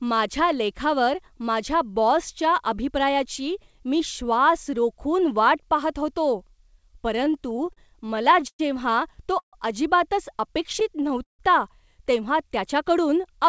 माझ्या लेखावर माझ्या बॉसच्या अभिप्रायाची मी श्वास रोखून वाट पाहत होतो, परंतु मला जेव्हा तो अजिबातच अपेक्षित नव्हता तेव्हा त्याच्याकडून